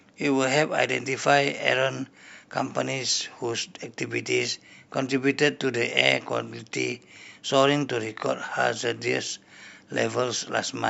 it will help identify errant companies whose activities contributed to the air quality soaring to record hazardous levels last month